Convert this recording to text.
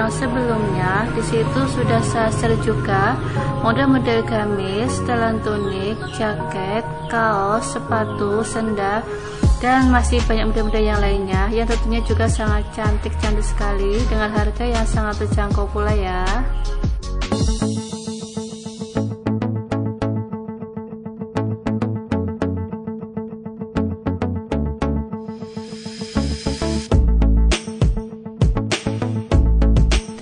yang sebelumnya di situ sudah saya share juga model-model gamis, telan tunik, jaket, kaos, sepatu, sendal dan masih banyak model-model yang lainnya yang tentunya juga sangat cantik-cantik sekali dengan harga yang sangat terjangkau pula ya